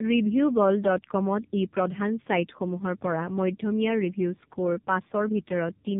reviewable dot কমত ই প্ৰধান ছাইটসমূহৰ পৰা মধ্যমীয়া ৰিভিউ স্ক'ৰ পাঁচৰ ভিতৰত